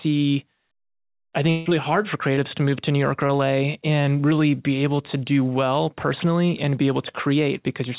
see. I think really hard for creatives to move to New York or LA and really be able to do well personally and be able to create because you're